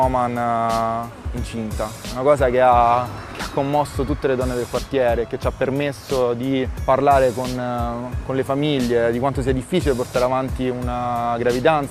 Woman uh, incinta, una cosa che ha, che ha, commosso tutte le donne del quartiere, che ci ha permesso di parlare con, uh, con le famiglie, di quanto sia difficile portare avanti una gravidanza,